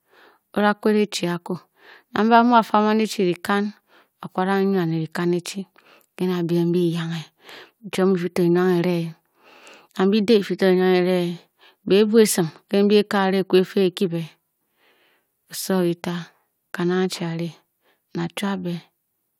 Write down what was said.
ora phele chi aku na mba ba mu ba for mani che lekan ba ava la man lekan ne chi are bem be yange chom ge fofor kewang eleh nabe de bafe awanye e key ba buvasin kembi ekagale ekebe osowor etah kan archi olina tube be